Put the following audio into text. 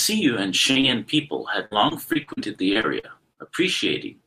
Sioux and Cheyenne people had long frequented the area, appreciating